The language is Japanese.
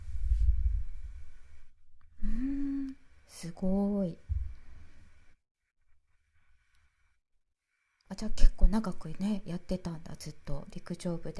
うーん、すごーい。あ、じゃあ結構長くね、やってたんだ、ずっと陸上部